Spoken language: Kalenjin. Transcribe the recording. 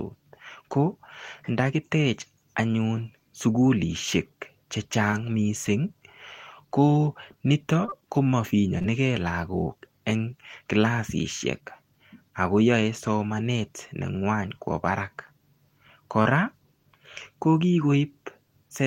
ko ndakitech anyun sukulishek che chang mising ko nitok koma finyonikee lakok eng kilasishek ako yoe somanet nengwany kwo barak kora ko kikoip